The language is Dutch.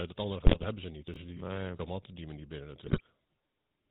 dat andere gedeelte hebben ze niet. Dus die kwam komen altijd op die manier binnen natuurlijk.